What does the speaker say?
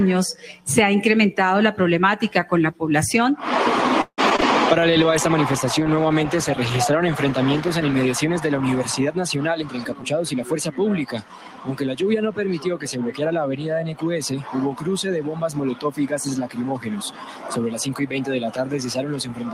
años, se ha incrementado la problemática con la población. Paralelo a esta manifestación, nuevamente se registraron enfrentamientos en inmediaciones de la Universidad Nacional entre encapuchados y la fuerza pública. Aunque la lluvia no permitió que se bloqueara la avenida NQS, hubo cruce de bombas molotov y gases lacrimógenos. Sobre las 5 y 20 de la tarde cesaron los